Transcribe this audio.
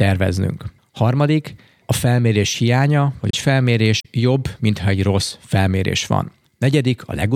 terveznünk. Harmadik, a felmérés hiánya, vagy felmérés, jobb, mintha egy rossz felmérés van. Negyedik, a